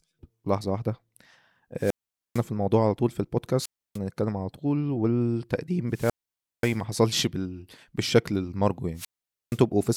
لحظه واحده آه، في الموضوع على طول في البودكاست نتكلم على طول والتقديم ما حصلش بال... بالشكل المرجو يعني تبقوا في